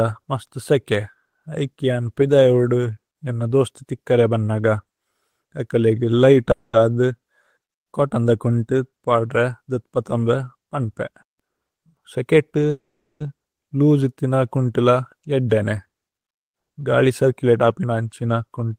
മസ്തു സേകേ। ഐകിയന് പിഥൈ ഓദു ഏന്ന ദോസ്തി തിക്കര। ബന്നഗ ഏകലേഗു ലൈത് ആധു കോതന്ദ കുന്തു। പാദ്ര ദത്പതമ്ല പന്പേ। സേകേത്തു ലൂജിഥിന കുന്തുല ഏദ്ദേനേ ഗലി। ചിര്ചുലതേ ആപിന ഇന്ഛിന കുന്തു